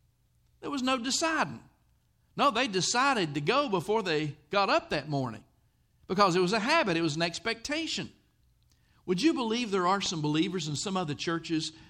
There was no deciding. No, they decided to go before they got up that morning because it was a habit, it was an expectation. Would you believe there are some believers in some other churches